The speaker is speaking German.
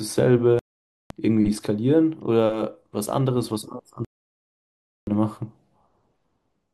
dasselbe irgendwie skalieren oder was anderes, was anderes gerne machen?